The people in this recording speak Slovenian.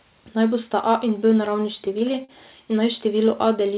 Naj bosta a in b naravni števili in naj število a deli